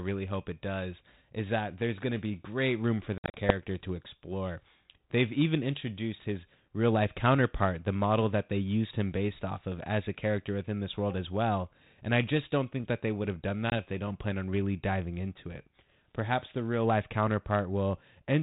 really hope it does, is that there's going to be great room for that character to explore. They've even introduced his real life counterpart, the model that they used him based off of as a character within this world as well. And I just don't think that they would have done that if they don't plan on really diving into it. Perhaps the real life counterpart will